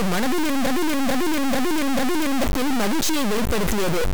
மனதில் இருந்த முகத்தில் மகிழ்ச்சியை வெளிப்படுத்தியது.